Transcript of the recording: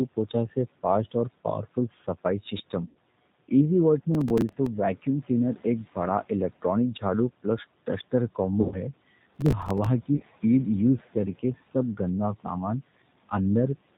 پوچا سے فاسٹ اور پاورفل صفائی سسٹم، ایزی ورڈ میں بولے تو ویکیوم کلینر ایک بڑا الیکٹرونک جھاڑو پلس ڈسٹر کامبو ہے۔ جو ہوا کی سپیڈ یوز کر کے سب گندا سامان اندر